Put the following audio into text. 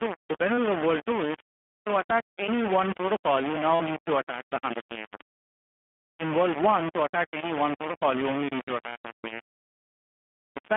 2 the benefit of world 2 is to attack any one protocol you now need to attack the 100 billion dollars in world one, to attack any one protocol, you only need to attack $1 billion. The